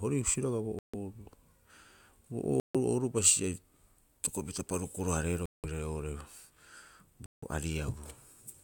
Hori husi roga'a bo ooru, bo ooru oorubasi a itokopapita parukoro- hareero oirare oo'ore bo ariabu.